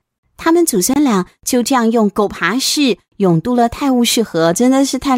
他们祖孙俩就这样用狗爬式勇渡了泰晤士河，真的是太